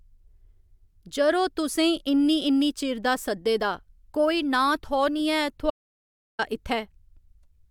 जरो तुसें ई इन्नी इन्नी चिर दा सद्दे दा कोई नांऽ थौह् निं ऐ थुआढ़े दा इत्थै।